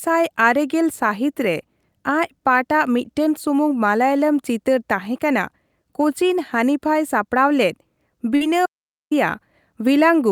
ᱥᱟᱭ ᱟᱨᱮ ᱜᱮᱞ ᱥᱟᱹᱦᱤᱛ ᱨᱮ ᱟᱡᱽ ᱯᱟᱴᱼᱟᱜ ᱢᱤᱫᱴᱟᱝ ᱥᱩᱢᱩᱝ ᱢᱟᱞᱚᱭᱟᱞᱚᱢ ᱪᱤᱛᱟᱹᱨ ᱛᱟᱦᱮᱸᱠᱟᱱᱟ ᱠᱳᱪᱤᱱ ᱦᱟᱱᱤᱯᱷᱟᱭ ᱥᱟᱯᱲᱟᱣ ᱞᱮᱫ ᱵᱤᱱᱟ ᱢᱮᱛᱛᱤᱭᱟ ᱵᱷᱤᱞᱟᱝᱜᱩᱠᱟᱞ